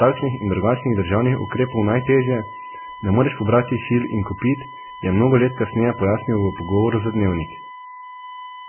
takšnih in drugačnih državnih ukrepov najtežje, ne moreš pobrati šil in kopit, je mnogo let kasneje pojasnil v pogovoru za Dnevnik.